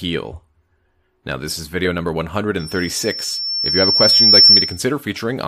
heal. Now, this is video number 136. If you have a question you'd like for me to consider featuring